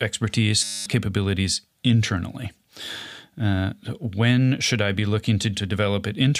expertise capabilities internally. Uh, when should I be looking to, to develop it